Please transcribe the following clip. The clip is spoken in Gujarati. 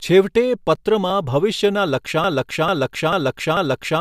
છેવટે, પત્રમાં ભવિષ્યના લક્ષ્યાંકોની